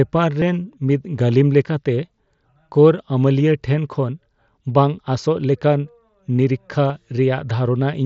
ᱵᱮᱯᱟᱨ ᱨᱮᱱ ᱢᱤᱫ ᱜᱟᱹᱞᱤᱢ ᱞᱮᱠᱟᱛᱮ, ᱠᱚᱨ ᱟᱹᱢᱟᱹᱞᱤᱭᱟᱹ ᱴᱷᱮᱱ ᱠᱷᱚᱱ ᱵᱟᱝ ᱟᱸᱥᱚᱜ ᱞᱮᱠᱟᱱ ᱱᱤᱨᱤᱠᱠᱷᱟ ᱨᱮᱭᱟᱜ ᱫᱷᱟᱨᱚᱱᱟ